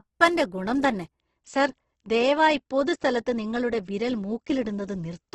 അപ്പന്‍റെ ഗുണം തന്നെ! സർ, ദയവായി പൊതുസ്ഥലത്ത് നിങ്ങളുടെ വിരൽ മൂക്കിലിടുന്നത് നിർത്തൂ.